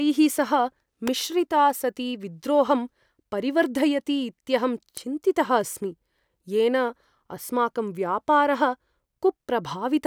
सह मिश्रिता सती विद्रोहं परिवर्धयति इत्यहं चिन्तितः अस्मि, येन अस्माकं व्यापारः कुप्रभावितः